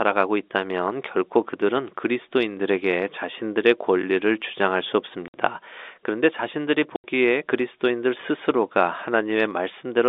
살아가고 있다면 결코 그들은 그리스도인들에게 자신들의 권리를 주장할 수 없습니다. 그런데 자신들이 보기에 그리스도인들 스스로가 하나님의 말씀대로